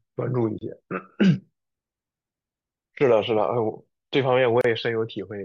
专注一些。是的，是的，哎，我这方面我也深有体会，